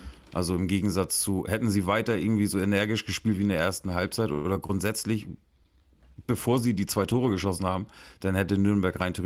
Also im Gegensatz zu, hätten sie weiter irgendwie so energisch gespielt wie in der ersten Halbzeit oder grundsätzlich, bevor sie die zwei Tore geschossen haben, dann hätte Nürnberg rein